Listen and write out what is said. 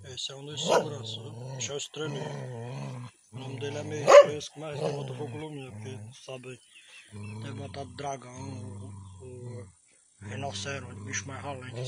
Esse é um dos seguranças, Michel Estrelinha. O nome dele é meio fresco, mas não bota fogo no porque sabe, tem botado dragão, o, o rinoceronte, bicho mais ralente, assim,